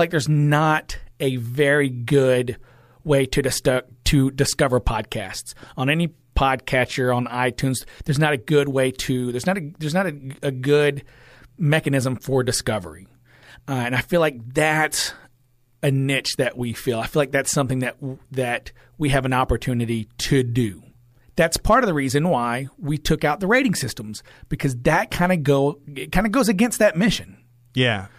like there's not a very good way to, dis- to discover podcasts on any podcatcher on iTunes. There's not a good way to. There's not a. There's not a, a good mechanism for discovery, uh, and I feel like that's a niche that we feel. I feel like that's something that that we have an opportunity to do that's part of the reason why we took out the rating systems because that kind of go it kind of goes against that mission. Yeah,